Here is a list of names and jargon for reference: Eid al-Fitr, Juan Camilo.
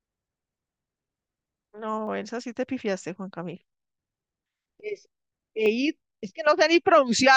No, esa sí te pifiaste, Juan Camilo. es Eid, es que no sé ni pronunciarlo,